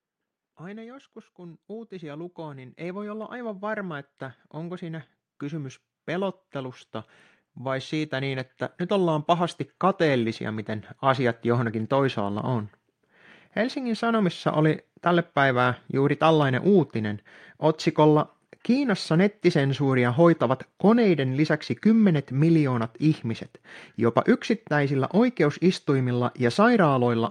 aina joskus kun uutisia lukoo, niin ei voi olla aivan varma, että onko siinä kysymys pelottelusta vai siitä niin, että nyt ollaan pahasti kateellisia, miten asiat johonkin toisaalla on. Helsingin Sanomissa oli tälle päivää juuri tällainen uutinen otsikolla Kiinassa nettisensuuria hoitavat koneiden lisäksi kymmenet miljoonat ihmiset. Jopa yksittäisillä oikeusistuimilla ja sairaaloilla